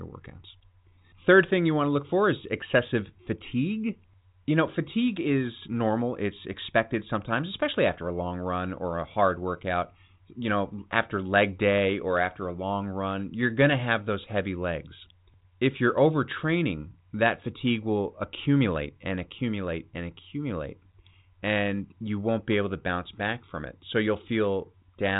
your workouts. Third thing you want to look for is excessive fatigue. You know, fatigue is normal, it's expected sometimes, especially after a long run or a hard workout you know, after leg day or after a long run, you're going to have those heavy legs. If you're overtraining, that fatigue will accumulate and accumulate and accumulate, and you won't be able to bounce back from it. So you'll feel